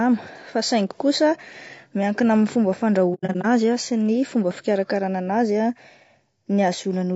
fa saingy kosa miankina amin'ny fomba fandrahoana an'azy ah sy ny fomba fikarakarana an'azy ah ny ahazoana ny